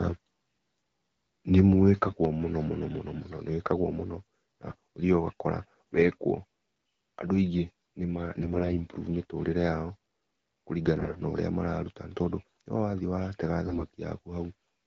nĩwĩkagwo mũno mũno mũno na ũthĩaga ũgakora wekwo andũ aĩngĩ nĩ mara improve mĩtũrĩre yao kũlingana na ũrĩa mararũta nĩ tondũ we wathiĩ watega thamakĩ yako haũ